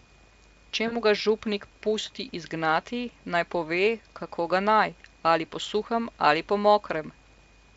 Če mu ga župnik pusti izgnati, naj pove, kako ga naj, ali po suhem ali po mokrem.